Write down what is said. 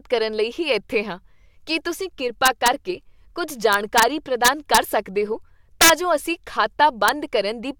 ਕਰਨ ਲਈ ਹੀ ਇੱਥੇ ਹਾਂ। ਕੀ ਤੁਸੀਂ ਕਿਰਪਾ ਕਰਕੇ ਕੁੱਝ ਜਾਣਕਾਰੀ ਪ੍ਰਦਾਨ ਕਰ ਸਕਦੇ ਹੋ ਤਾਂ ਜੋ ਅਸੀਂ ਖਾਤਾ ਬੰਦ ਕਰਨ ਦੀ